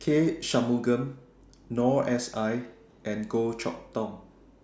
K Shanmugam Noor S I and Goh Chok Tong